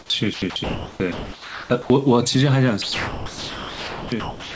是是是，对，呃，我我其实还想向您咨询一下，就是像